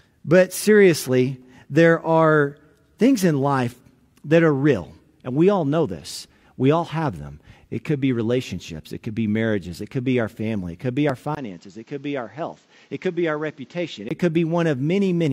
But seriously, there are things in life that are real, and we all know this. We all have them. It could be relationships, it could be marriages, it could be our family, it could be our finances, it could be our health, it could be our reputation, it could be one of many, many